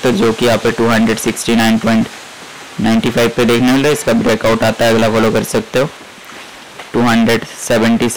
हो जो कि यहाँ पे 269.95 पे देखने मिल रहा है इसका ब्रेकआउट आता है अगला फॉलो कर सकते हो